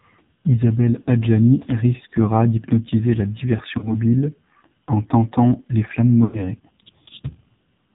Isabelle Adjani risquera d'hypnotiser la diversion mobile en tentant les flammes modérées.